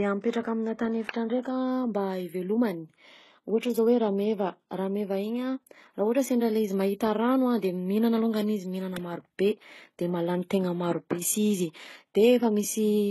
mipetraka aminà tany efitra ndraika mba hivelomany: ohatra zao hoe rameva, rameva igny a raha ohatra hoe sendra le izy mahita rano a de mihinana alongany izy, mihinana marobe de mahalany tegna marobe si izy, de efa misy